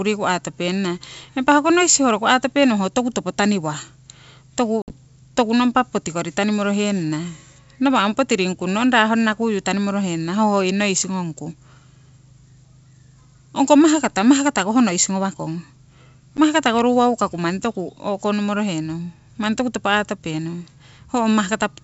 aatopenana. Impa hoko sihoroku aatopenong ho toku topo taniwah, toku toku nompa poti kori tanimorohenana, nawa' ong poti ringkunno ong raa honna kuyu tanimorohenana ho hoi ngongku. Ongko mahkata, mahkata ko ho ngawakong. Mahkatah ko ruwau'ku manni toku o'konomorohenong manni toku topo aatopenong, ho ong mahkata